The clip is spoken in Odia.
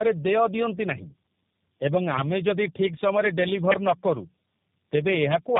ଦେୟ ଦିଅନ୍ତି ନାହିଁ, ଏବଂ ଆମେ ଯଦି ଠିକ୍ ସମୟରେ ଡେଲିଭର୍ ନକରୁ, ତେବେ ଏହାକୁ